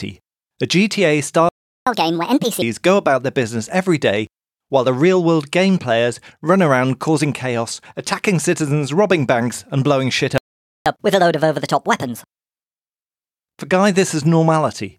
a GTA style game where NPCs go about their business every day while the real world game players run around causing chaos, attacking citizens, robbing banks, and blowing shit up with a load of over the top weapons. For Guy, this is normality.